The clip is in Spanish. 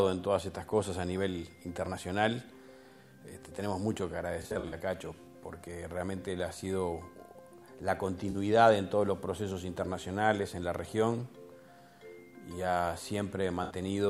en todas estas cosas a nivel internacional, este, tenemos mucho que agradecerle a Cacho porque realmente él ha sido la continuidad en todos los procesos internacionales en la región y ha siempre mantenido